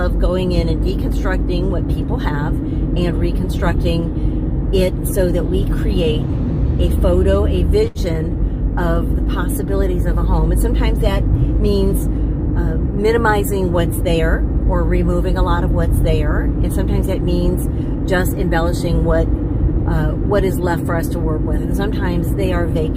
love going in and deconstructing what people have and reconstructing it so that we create a photo, a vision of the possibilities of a home. And sometimes that means uh, minimizing what's there or removing a lot of what's there. And sometimes that means just embellishing what uh, what is left for us to work with. And sometimes they are vacant